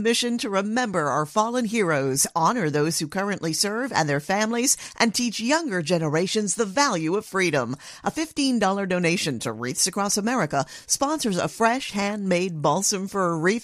mission to remember our fallen heroes, honor those who currently serve and their families, and teach younger generations the value of freedom. A $15 donation to Wreaths Across America sponsors a fresh handmade balsam for a wreath